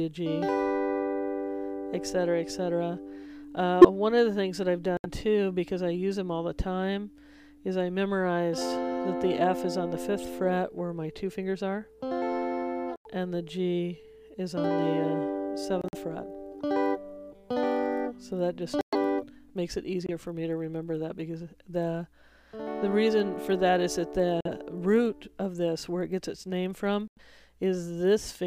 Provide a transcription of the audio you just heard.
a G, etc., etc. Uh, one of the things that I've done too, because I use them all the time, is I memorized that the F is on the fifth fret where my two fingers are, and the G is on the uh, seventh So that just makes it easier me to remember that because the the reason for that is that the root of this, where it gets its name from, is this